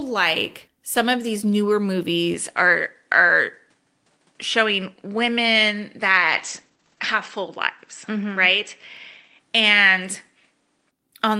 like some of these newer movies are are showing women that have full lives, mm-hmm. right? And on